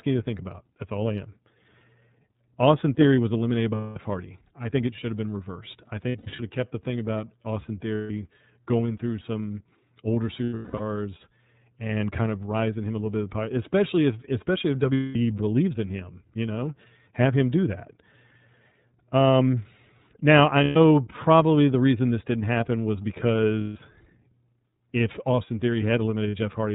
you to think about. That's all I am. Austin Theory was eliminated by Jeff Hardy. I think it should have been reversed. I think they should have kept the thing about Austin Theory going through some older superstars and kind of rising him a little bit, especially if especially if WWE believes in him, you know have him do that. Um, now I know probably the reason this didn't happen was because if Austin Theory had eliminated Jeff Hardy,